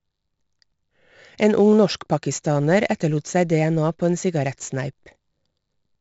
En ung norsk-pakistaner etterlot seg DNA på en sigarettsneip.